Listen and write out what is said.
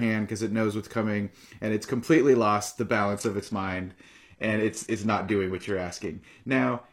hand because it knows what's coming and it's completely lost the balance of its mind and it's it's not doing what you're asking. Now,